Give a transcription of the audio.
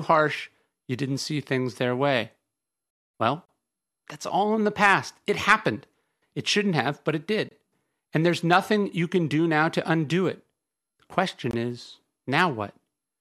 harsh. You didn't see things their way. Well, that's all in the past. It happened. It shouldn't have, but it did. And there's nothing you can do now to undo it. The question is now what?